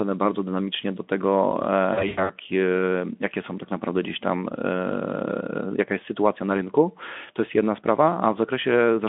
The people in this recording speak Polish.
cenę bardzo dynamicznie do tego, e, jak, e, jakie są tak naprawdę gdzieś tam, jaka jest sytuacja na rynku. To jest jedna sprawa, a w zakresie